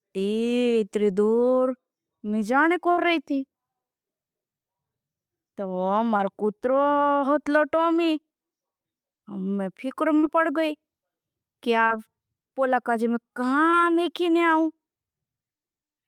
ती इतरी दूर में जाने कोर। रही थी तो मारे कुट्रो होतलो टॉमी मैं फिक्र मा पड़ गई कि आब। पौला काजे में काम ही खिने आओ